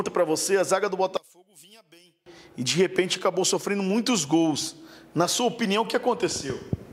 para você: a zaga do Botafogo vinha bem e de repente acabou sofrendo muitos gols. Na sua opinião, o que aconteceu?